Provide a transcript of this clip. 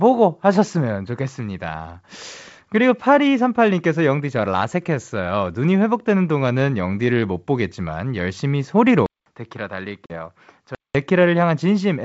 보고 하셨으면 좋겠습니다. 그리고 8238님께서 영디 저 라섹했어요. 눈이 회복되는 동안은 영디를 못 보겠지만 열심히 소리로 데키라 달릴게요. 저의 데키라를 향한 진심,